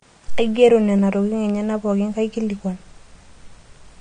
Aigero nena tokitin pookin enyenak kaikilikwan.